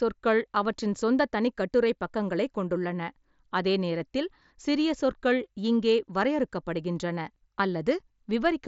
சொற்கள் அவற்றின் சொந்த தனி கட்டுரை பக்கங்களைக் கொண்டுள்ளன, அதே நேரத்தில் சிறிய சொற்கள் இங்கே வரையறுக்கப்படுகின்றன அல்லது